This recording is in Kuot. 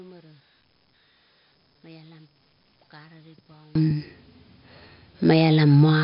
ra, maialam kar rup paun, maialom muap,